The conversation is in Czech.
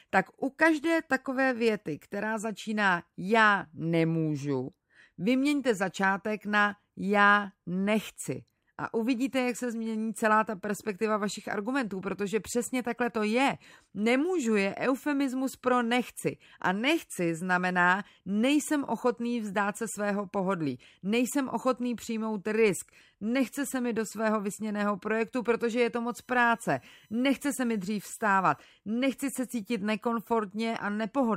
Tak u každé takové věty, která začíná já nemůžu, vyměňte začátek na já nechci. A uvidíte, jak se změní celá ta perspektiva vašich argumentů, protože přesně takhle to je. Nemůžu je eufemismus pro nechci. A nechci znamená, nejsem ochotný vzdát se svého pohodlí, nejsem ochotný přijmout risk, nechce se mi do svého vysněného projektu, protože je to moc práce, nechce se mi dřív vstávat, nechci se cítit nekomfortně a nepohodlně.